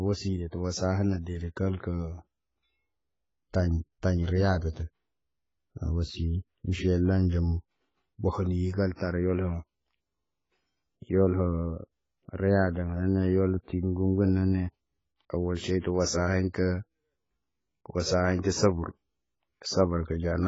wosiɲ etu tə wasa hana derek kəlkəə. Taɲ tɲ riyaadatə eŋg wosi ni miʃeel laanɟim, bohonii ŋgal tari yoloma. Yol hoo reyaadana na yol ti ti ŋguŋ gunaane. Awal ʃey tə wasa heɲ kə wasaweɲ tə sabur. Sabur ka ɟaa